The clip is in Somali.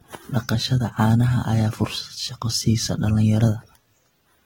Dhaqashada caanaha ayaa fursad shaqo siisa dhalinyarada.